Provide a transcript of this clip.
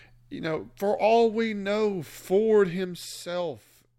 You know, for all we know, Ford himself,